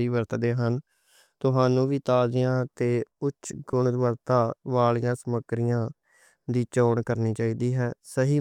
ورتدے ہن، تساں وی تازے تے اعلیٰ کوالٹی دی سامگری دی چون کرو۔ صحیح